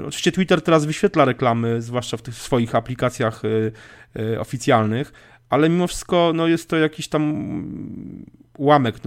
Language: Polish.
oczywiście Twitter teraz wyświetla reklamy, zwłaszcza w tych swoich aplikacjach y, y, oficjalnych, ale mimo wszystko no, jest to jakiś tam ułamek, no